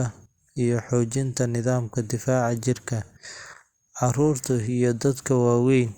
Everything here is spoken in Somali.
iyo xoojinta nidaamka difaaca jirka. Carruurta iyo dadka waaweynba